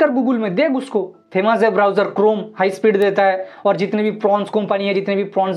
कर गूगल में देख उसको फेमस है ब्राउज़र क्रोम हाई स्पीड देता है और जितने भी प्रॉन्स कंपनी है जितने भी प्रॉन्स